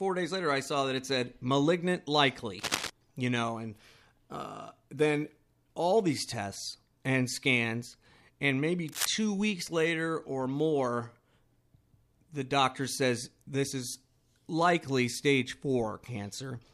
four days later, I saw that it said malignant likely, you know, and uh, then all these tests and scans. And maybe two weeks later or more, the doctor says this is likely stage four cancer